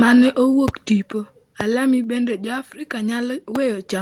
Mane owuok tipo, Alamy Bende Joafrika nyalo weyo